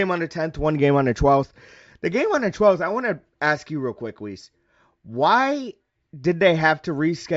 game on the tenth, one game on the twelfth. The game on the twelfth, I want to ask you real quick, Weiss, why did they have to reschedule